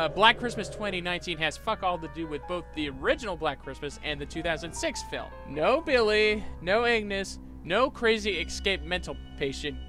uh, Black Christmas 2019 has fuck all to do with both the original Black Christmas and the 2006 film. No Billy, no Agnes, no crazy escaped mental patient